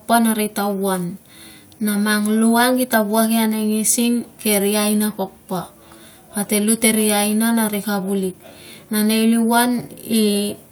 papa na ri tauan na mang lu ang kita wuak ia ane ngising, ke ri aina papa, kate lu ti ri aina na ri kavulik. Na nei liuan i